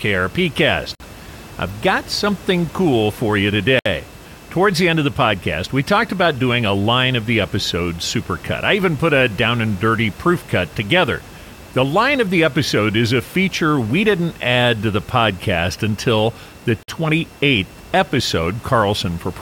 WKRP cast. I've got something cool for you today. Towards the end of the podcast, we talked about doing a line of the episode supercut. I even put a down and dirty proof cut together. The line of the episode is a feature we didn't add to the podcast until the 28th episode, Carlson for